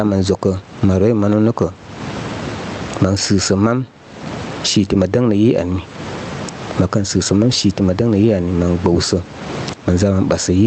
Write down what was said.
mən ʒwəkə maroroi manu nə́ kə’ sɨsə mam sidi mə dəŋ nə’ yí ani, mə, kən sɨsə mam siti mə dəŋ nə yí ani mən gbəwsə mən ʒa mən ɓasə yí